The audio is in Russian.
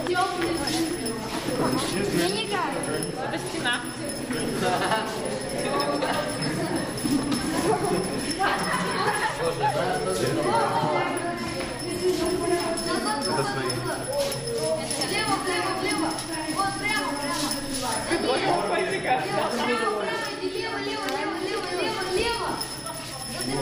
Мне не кажется. Это стена. Это свои.